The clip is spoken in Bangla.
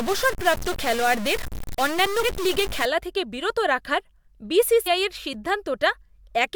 অবসরপ্রাপ্ত খেলোয়াড়দের অন্যান্য ক্রিকেট লীগে খেলা থেকে বিরত রাখার বিসিসিআইয়ের সিদ্ধান্তটা